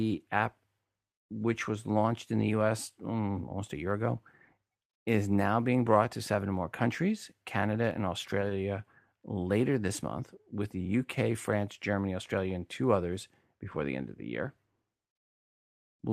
app, which was launched in the US mm, almost a year ago, is now being brought to seven more countries, Canada and Australia later this month, with the UK, France, Germany, Australia, and two others before the end of the year.